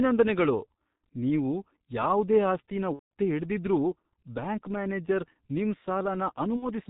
ಅಭಿನಂದನೆಗಳು! ನೀವು ಯಾವ್ದೇ ಆಸ್ತಿನ ಒತ್ತೆ ಇಡ್ದಿದ್ರೂ ಬ್ಯಾಂಕ್ ಮ್ಯಾನೇಜರ್ ನಿಮ್ ಸಾಲನ ಅನುಮೋದಿಸ್ಬಿಟ್ರಾ?!